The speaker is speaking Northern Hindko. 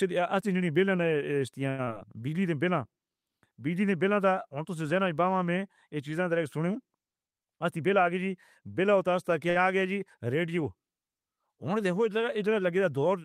بجلی بل، بجلی دے بل تاں دینا وچ۔ ایہ چیزیں وی آ گئیاں۔ بل تاں کیا گیا ریڈیو ہونے دیکھو ادھر ادھر لگے دو تے